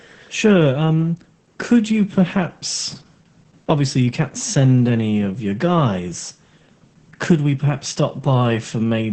sure. Um, could you perhaps? Obviously, you can't send any of your guys. Could we perhaps stop by for